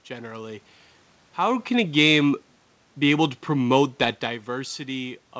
generally. How can a game be able to promote that diversity